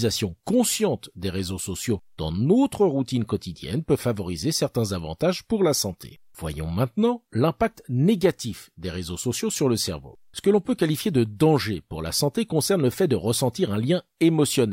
consciente des réseaux sociaux dans notre routine quotidienne peut favoriser certains avantages pour la santé. Voyons maintenant l'impact négatif des réseaux sociaux sur le cerveau. Ce que l'on peut qualifier de danger pour la santé concerne le fait de ressentir un lien émotionnel